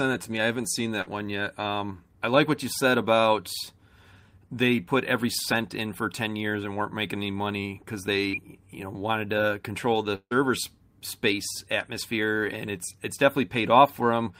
that to me. I haven't seen that one yet. Um, I like what you said about they put every cent in for 10 years and weren't making any money because they you know wanted to control the server sp- space atmosphere and it's it's definitely paid off for them